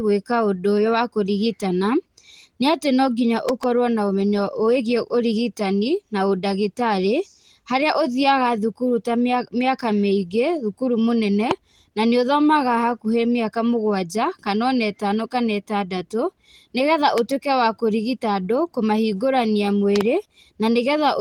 gwĩka ũndũ ũyũ wa kũrigitana nĩ atĩ no nginya ũkorwo na ũmenyo wĩigiĩ ũrigitani na ũndagĩtarĩ harĩa ũthiaga thukuru ta mĩaka, mĩaka mĩingĩ thukuru mũnene na nĩ ũthomaga hakuhĩ mĩaka mũgwanja, kana ona ĩtano kana ĩtandatũ nĩgetha ũtuĩke wa kũrigita andũ, kũmahingũrania mwĩrĩ na nĩgetha